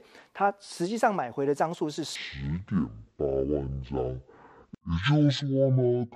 他实际上买回的张数是十点八万张，也就是说呢，